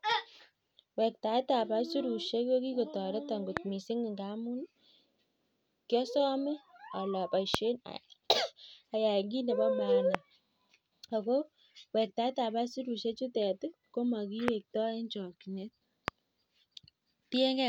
Wektaet ab aisurushek ko kigotoreton kot mising ngamunkiosome ole oboishen ayaen kit nebo maana ago wektaet ab aisurushek chutet komakiwektoi en chokinet. Tienge